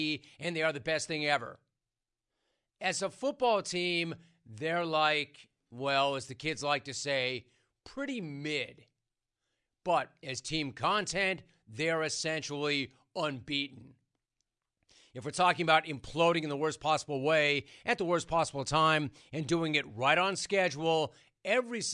and they are the best thing ever. As a football team, they're like, well, as the kids like to say, pretty mid. But as team content, they're essentially unbeaten. If we're talking about imploding in the worst possible way at the worst possible time and doing it right on schedule every